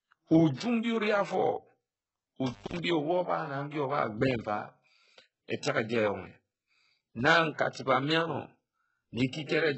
oju mbi ori áfo mbi ebu oba na mbi oba gbe mfa etek eje éyonghe na nka tip ame ano na ekikere